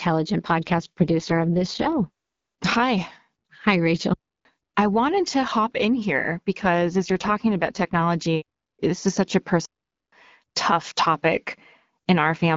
intelligent podcast producer of this show. Hi. Hi, Rachel. I wanted to hop in here because as you're talking about technology, this is such a personal, tough topic in our